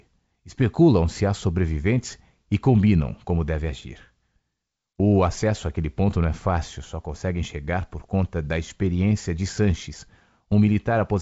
especulam se há sobreviventes e combinam como deve agir. O acesso àquele ponto não é fácil, só conseguem chegar por conta da experiência de Sanches, um militar